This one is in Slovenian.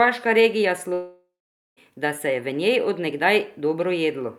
hrvaška regija slovi da se je v njej od nekdaj dobro jedlo?